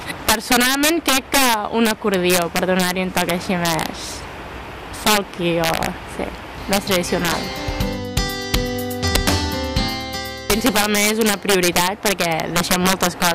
Personalment crec que un acordió, per donar-hi un toc així més folky o sí, més tradicional. Principalment és una prioritat perquè deixem moltes